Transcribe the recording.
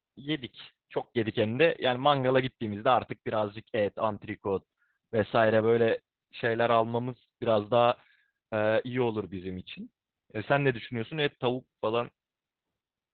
yedik. Çok yedik hem de. Yani mangala gittiğimizde artık birazcık et, antrikot vesaire böyle şeyler almamız biraz daha e, iyi olur bizim için. E, sen ne düşünüyorsun? Et, tavuk falan